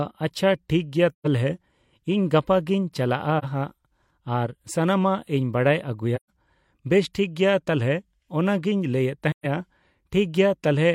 ᱟᱪᱪᱷᱟ ᱴᱷᱤᱠᱜᱮᱭᱟ ᱛᱟᱞᱦᱮ ᱤᱧ ᱜᱟᱯᱟ ᱜᱤᱧ ᱪᱟᱞᱟᱜᱼᱟ ᱦᱟᱸᱜ᱾ ᱟᱨ ᱥᱟᱱᱟᱢᱟᱜ ᱤᱧ ᱵᱟᱲᱟᱭ ᱟᱹᱜᱩᱭᱟ᱾ ᱵᱮᱥ, ᱴᱷᱤᱠᱜᱮᱭᱟ ᱛᱟᱞᱦᱮ ᱚᱱᱟᱜᱤᱧ ᱞᱟᱹᱭᱮᱫ ᱛᱟᱦᱮᱸᱜ᱾ ᱴᱷᱤᱠᱜᱮᱭᱟ ᱛᱟᱞᱦᱮᱧ